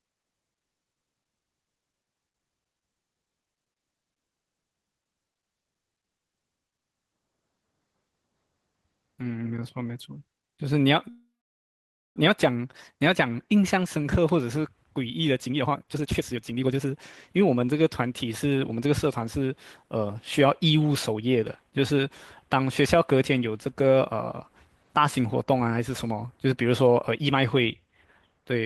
嗯，没有错，没错，就是你要你要讲你要讲印象深刻或者是诡异的经历的话，就是确实有经历过，就是因为我们这个团体是我们这个社团是呃需要义务守夜的，就是当学校隔天有这个呃大型活动啊还是什么，就是比如说呃义卖会对，